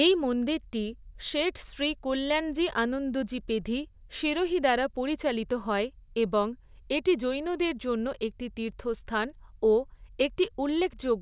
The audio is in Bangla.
এই মন্দিরটি সেঠ শ্রী কল্যাণজী আনন্দজী পেধি, সিরোহি দ্বারা পরিচালিত হয়, এবং এটি জৈনদের জন্য একটি তীর্থস্থান ও একটি উল্লেখযোগ্য